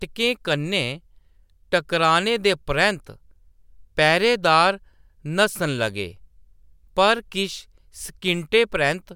कन्नै टकराने दे परैंत्त पैह्‌‌रेदार नस्सन लगे, पर किश सकिंटें परैंत्त